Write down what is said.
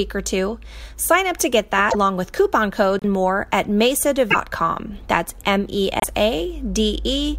week or two. Sign up to get that along with coupon codes and more at mesadevida.com. That's M E S A D E